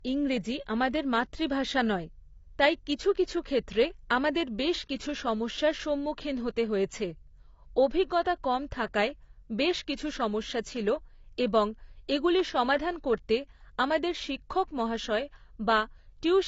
ইংরেজি আমাদের মাতৃভাষা নয়, তাই কিছু কিছু ক্ষেত্রে আমাদের বেশ কিছু সমস্যার সম্মুখীন হতে হয়েছে, অভিজ্ঞতা কম থাকায় বেশ কিছু সমস্যা ছিল এবং এগুলি সমাধান করতে আমাদের শিক্ষক মহাশয় বা